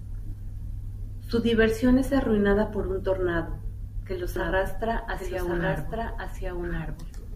Su diversión es arruinada por un tornado, que los arrastra hacia un árbol.